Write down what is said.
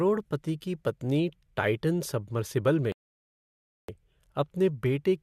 करोड़पति की पत्नी Titan submersible में अपने बेटे